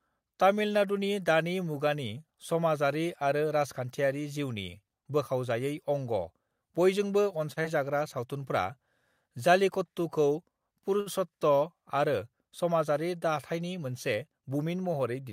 तामिलनाडुनि दानि मुगानि समाजारि आरो राजखान्थियारि जिउनि बोखावजायै अंग बयजोंबो अनसायजाग्रा सावथुनफ्रा जल्लीकट्टूखौ पुरुषत्व आरो समाजारि दाथाइनि मोनसे बुमिन महरै